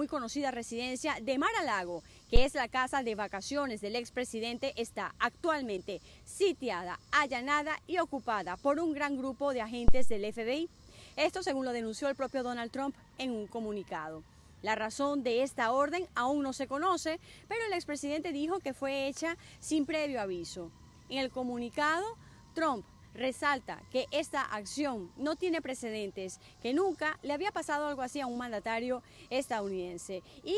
muy conocida residencia de Mar-a-Lago, que es la casa de vacaciones del expresidente, está actualmente sitiada, allanada y ocupada por un gran grupo de agentes del FBI. Esto según lo denunció el propio Donald Trump en un comunicado. La razón de esta orden aún no se conoce, pero el expresidente dijo que fue hecha sin previo aviso. En el comunicado, Trump resalta que esta acción no tiene precedentes, que nunca le había pasado algo así a un mandatario estadounidense y